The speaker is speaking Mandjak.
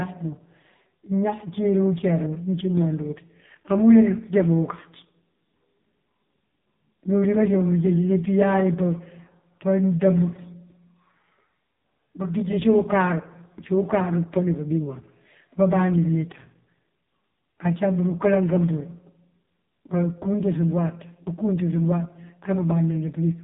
wuŋ. Ñaan cí dí uţee duŋ amëncí moon dúuţ amëwín nul këjá me ukac. Dul dí bajoon bëjeejini pëyay pandumb bí bëgiyi dí ukáaru, cí ukáaru pëni pëbí moon. Abá bandi bëyetan acá bëdu këlankun pul bakuntës bëwat bakuntës bëwat á bëband pëlik.